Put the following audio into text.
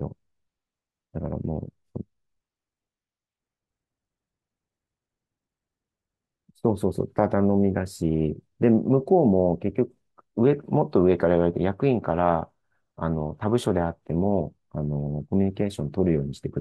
ど、だからもうそうそうそう、ただ飲みだし、で、向こうも結局、上、もっと上から言われて、役員から、あの、他部署であっても、あの、コミュニケーション取るようにしてく